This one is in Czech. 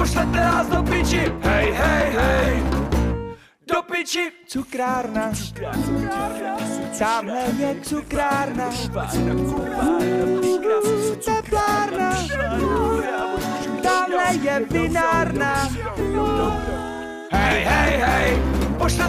hej, hej, hej. Do piči, cukrárna. Tamhle je cukrárna. Teplárna. Tamhle je vinárna. Hej, hej, hej, pošlete